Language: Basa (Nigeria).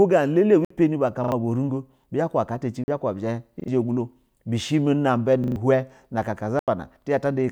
ko gana ɛlɛlɛ abu panɛ bu aka ata bizha ningo bizha ba ku ba aka ata cin bizha hio izha ugulo, bishɛ ima naba nu uhin na aka ka z aba nan aka